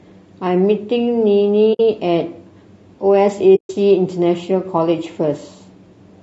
I am meeting Ninnie at O S A C International College first